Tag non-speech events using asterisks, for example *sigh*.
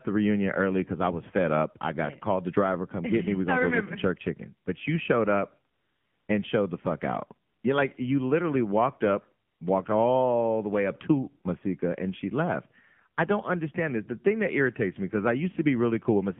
the reunion early because I was fed up. I got yeah. called the driver, come get me. We're *laughs* gonna go remember. get some jerk chicken. But you showed up and showed the fuck out. you like you literally walked up, walked all the way up to Masika, and she left. I don't understand this. The thing that irritates me because I used to be really cool with